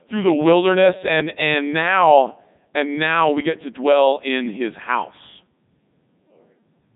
through the wilderness and, and now and now we get to dwell in his house.